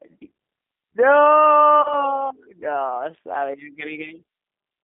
no, no, sabes yo creí que,